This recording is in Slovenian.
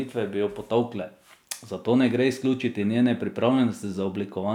volitve bi jo potolkle, zato ne gre izključiti njene pripravljenosti za oblikovanje